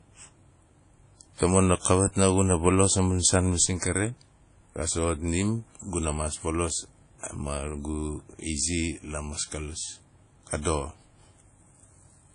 tamon a kawat naaguna valos a mun saan masing kari ga soxol nim naaguna maas valos ma gu izi la maskalus.